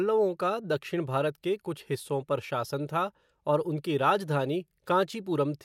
पल्लवों का दक्षिण भारत के कुछ हिस्सों पर शासन था और उनकी राजधानी कांचीपुरम